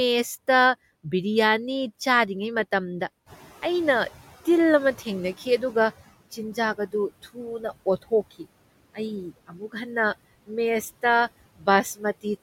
ꯃꯦꯁꯇ ꯕꯤꯔꯤꯌꯥꯅꯤ ꯆꯥꯔꯤꯉꯩ ꯃꯇꯝꯗ, ꯑꯩꯅ ꯇꯤꯜ ꯑꯃ ꯊꯦꯡꯅꯈꯤ ꯑꯗꯨꯒ ꯆꯤꯟꯖꯥꯛ ꯑꯗꯨ ꯊꯨꯅ ꯑꯣꯊꯣꯛꯈꯤ꯫ ꯑꯩ ꯑꯃꯨꯛ ꯍꯟꯅ ꯃꯦꯁꯇ ꯕꯥꯁꯃꯇꯤ